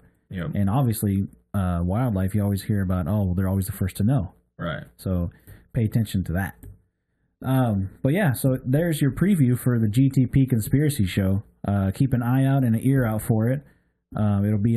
Yep. And obviously, uh, wildlife, you always hear about, oh, well, they're always the first to know. Right. So pay attention to that. Um, but yeah, so there's your preview for the GTP conspiracy show. Uh, keep an eye out and an ear out for it. Uh, it'll be